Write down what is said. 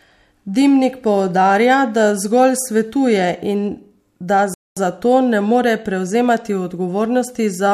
Dimnik poudarja, da zgolj svetuje in da zato ne more prevzemati odgovornosti za